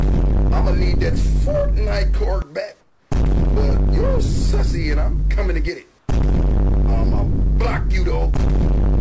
I'ma need that Fortnite card back. But you're sussy and I'm coming to get it. I'ma block you though.